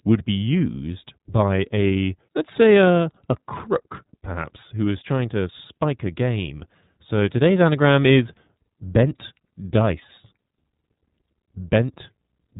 would be used by a, let's say, a, a crook, perhaps, who is trying to spike a game. So today's anagram is bent dice. Bent